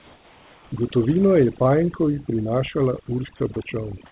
Gotovino je Pajenkovi prinašala Urška Bačovnik.